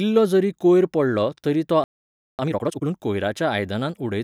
इल्लो जरी कोयर पडलो तरी तो आमी रोखडोच उखलून कोयराच्या आयदनांत उडयतात.